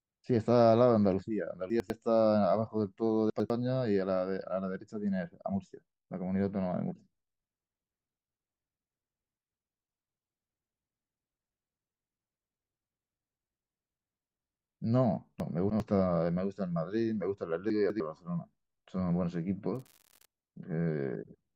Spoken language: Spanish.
Sí, está al lado de Andalucía. Andalucía está abajo del todo de España y a la, de- a la derecha tiene a Murcia, la comunidad autónoma de Murcia. No, no, me gusta, me gusta el Madrid, me gusta el Atlético y el Barcelona. Son buenos equipos, eh,